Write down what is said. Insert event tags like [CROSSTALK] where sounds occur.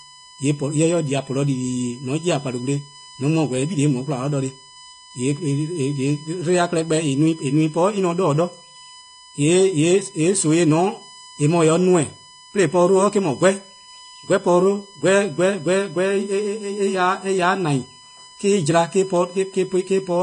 [HESITATION] :yee' :mor eh di :porlor :dii:, :mor :lon 'ye :kpai-gle :yee' eh 'bili: eh mu 'de 'kwla 'de, [HESITATION] 'dle+-a klehkpeh neme-a po-a en :ne :doror' 'dor' [HESITATION] :yee' nimi-eh :eh :ne-a 'o :eh se-a neme: 'de :eh po-a 'dle eh-: 'dhu 'gweh-'. 'Gweh-a po 'dle, [HESITATION] 'gweh [HESITATION] eh ya 'de :name: me-: eh 'jla, [HESITATION] eh po 'de